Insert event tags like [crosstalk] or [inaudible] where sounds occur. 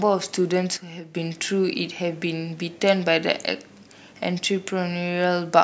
of students who have been through it have been bitten by the [unintelligible] entrepreneurial bug